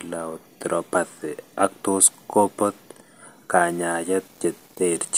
spondyloarthropathy ak tos kobot kanyaayet cheterchin.